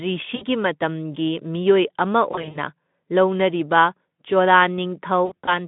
ꯔꯤꯁꯤꯒꯤ ꯃꯇꯝꯒꯤ ꯃꯤꯑꯣꯏ ꯑꯃ ꯑꯣꯏꯅ ꯂꯧꯅꯔꯤꯕ ꯆꯣꯂ ꯅꯤꯡꯊꯧ